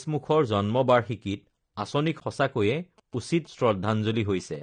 দেশমুখৰ জন্ম বাৰ্ষিকীত আঁচনিখন সঁচাকৈয়ে উচিত শ্ৰদ্ধঞ্জলি হৈছে